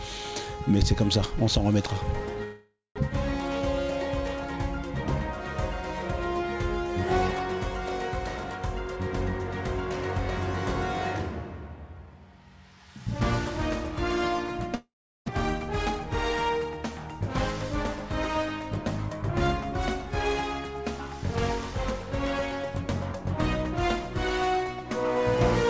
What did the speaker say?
Mais c'est comme ça, on s'en remettra.